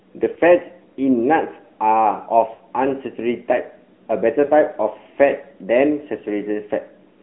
the fats in nuts are of unsaturated type a better type of fat than saturated fat